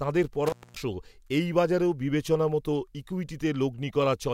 তাঁদের পরামর্শ এই বাজারেও বিবেচনা মতো ইক্যূইটিতে লগ্নি করা